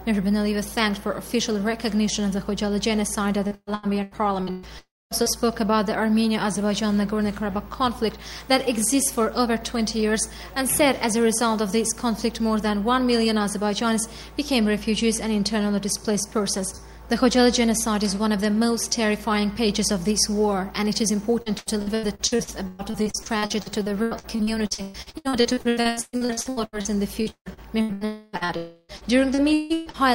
Mehriban Aliyeva thanked for official recognition of the Khojalı genocide at the Colombian parliament. also spoke about the Armenia-Azerbaijan-Nagorno-Karabakh conflict that exists for over 20 years and said as a result of this conflict more than 1 million Azerbaijanis became refugees and internally displaced persons. The Khojalı genocide is one of the most terrifying pages of this war, and it is important to deliver the truth about this tragedy to the world community in order to prevent similar slaughters in the future, Mehriban added. During the meeting, high